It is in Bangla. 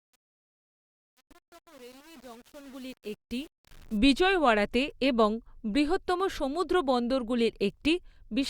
রাজ্যটির মধ্যে বৃহত্তম রেলওয়ে জংশনগুলির একটি বিজয়ওয়াড়াতে এবং বৃহত্তম সমুদ্রবন্দরগুলির একটি